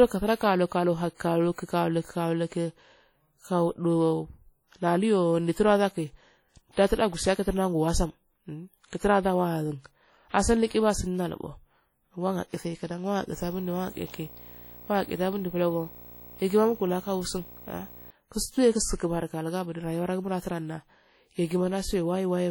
kakalo kawolo hakka kaluwodo lalliwo wundi forwa lakke datidagusiyo katunanguwasan guturawahun asalleqi wasun lalindbo wagensu wangusa wanhagulke nanhaskesabinulogo jegiwalakunsin ahh gustu enguske kusur rayuwarasuro yaggima nasuwe wai